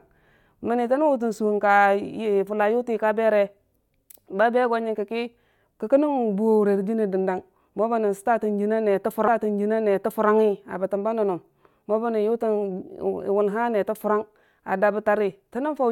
mənni tənnən watən su ka jii, fulla yʊti ka bere ba be go nəngngəki, kənnən bʊwo wu jiini dəndang no bənən sʊtatən jiiniya nete furangni a ba nənnəm, mo bənnən yʊtən wulnga a bətəm ba nənnəm, a dabe tari, tənnən fau